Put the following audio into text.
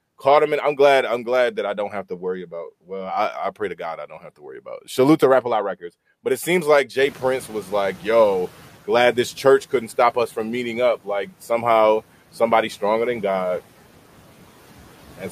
Carterman, I'm glad. I'm glad that I don't have to worry about. Well, I, I pray to God I don't have to worry about. Salute to Rap a Lot Records, but it seems like J. Prince was like, "Yo, glad this church couldn't stop us from meeting up." Like somehow somebody stronger than God, and that's